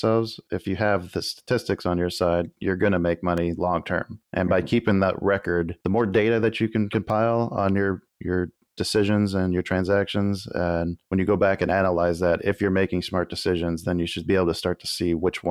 themselves, if you have the statistics on your side, you're going to make money long term. And by keeping that record, the more data that you can compile on your your decisions and your transactions. And when you go back and analyze that, if you're making smart decisions, then you should be able to start to see which